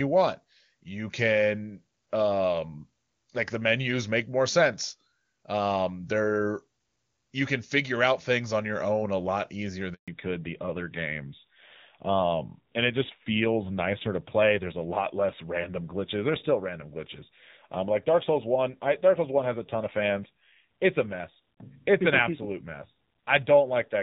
want. You can, um, like the menus make more sense. Um, they're you can figure out things on your own a lot easier you could the other games. Um, and it just feels nicer to play. There's a lot less random glitches. There's still random glitches. Um, like Dark Souls 1, I, Dark Souls 1 has a ton of fans. It's a mess. It's an absolute mess. I don't like that